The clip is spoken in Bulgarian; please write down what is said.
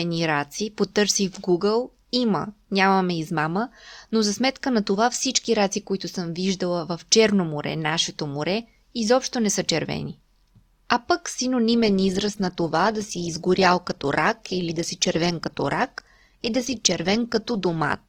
раци, потърсих в Google, има, нямаме измама, но за сметка на това всички раци, които съм виждала в Черно море, нашето море, изобщо не са червени. А пък синонимен израз на това да си изгорял като рак или да си червен като рак е да си червен като домат.